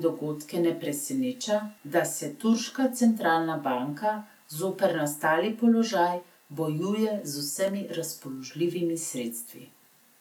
dogodke ne preseneča, da se turška centralna banka zoper nastali položaj bojuje z vsemi razpoložljivimi sredstvi.